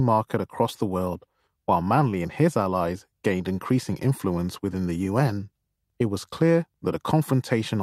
market across the world, while Manley and his allies gained increasing influence within the UN, it was clear that a confrontation